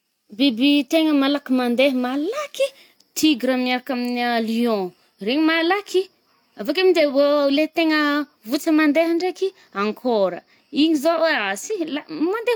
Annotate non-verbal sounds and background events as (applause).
Biby tena malaky mande malaky, tigra miaraka aminà ah lion. Reny malaky ih, avakeo aminje vô (hesitation) le tegna (hesitation) votsa mandeha ndraiky ankôra igny zao a-asia la (hesitation) mande